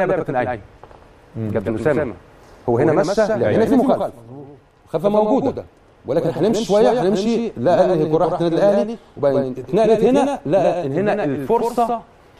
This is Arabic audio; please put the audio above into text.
اللعبه كابتن ايمن كابتن اسامه هو هنا مشى لا هنا أيوه. في مخالفه مظبوط مخالفه موجوده ولكن هنمشي شويه هنمشي لقى ان هيكون راحت النادي الاهلي وبعدين اتنقلت هنا لقى ان هنا الفرصه